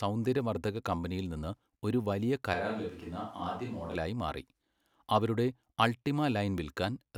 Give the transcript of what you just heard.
സൗന്ദര്യവർദ്ധക കമ്പനിയിൽ നിന്ന് ഒരു വലിയ കരാർ ലഭിക്കുന്ന ആദ്യ മോഡലായി മാറി, അവരുടെ അൾട്ടിമ ലൈൻ വിൽക്കാൻ